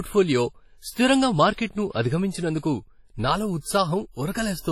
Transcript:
Portfolio స్థిరంగా మార్కెట్ను అధిగమించినందుకు నాలో ఉత్సాహం ఉరకలేస్తోంది.